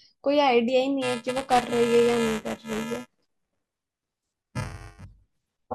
कोई आइडिया ही नहीं है कि वो कर रही है या नहीं कर रही है